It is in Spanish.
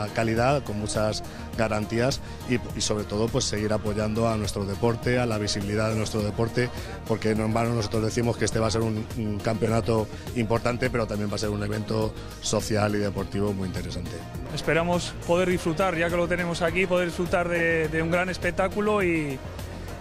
calidad, con muchas garantías y, sobre todo pues seguir apoyando a nuestro deporte, a la visibilidad de nuestro deporte, porque no en vano nosotros decimos que este va a ser un, campeonato importante, pero también va a ser un evento social y deportivo muy interesante. Esperamos poder disfrutar, ya que lo tenemos aquí, poder disfrutar de, de un gran espectáculo y